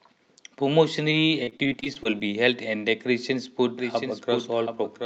promotional activities will be held and decorations put up across all properties